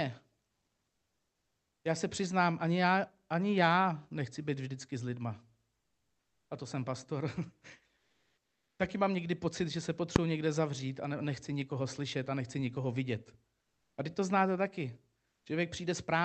Já se přiznám, ani já, ani já nechci být vždycky s lidma. A to jsem pastor. Taky mám někdy pocit, že se potřebuji někde zavřít a nechci nikoho slyšet a nechci nikoho vidět. A teď to znáte taky. Člověk přijde z